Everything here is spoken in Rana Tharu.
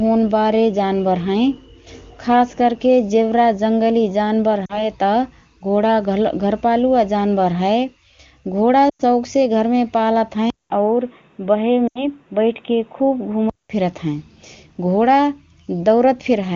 होनबारे जानबर हएँ । खास करके जेब्रा जङ्गली जानबर त घोडा घरपालुवा जानबर हए । घोडा शौखसे घरमे पालत हएँ और बेहेमे बैठके खुब घुँमत फिरत हएँ । घोडा दौरत फिर